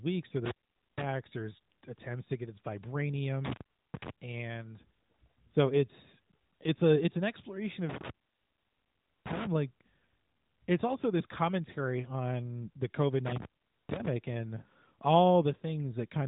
weak. So attacks. There's attempts to get its vibranium, and so it's it's a it's an exploration of of like it's also this commentary on the COVID pandemic and all the things that kind